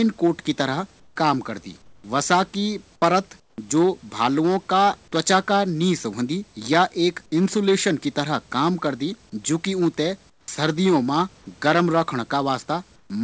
कोट की तरह काम करदी। वसा की परत ज्वा उ ते सर्दियों मा गर्म रखण का वास्ता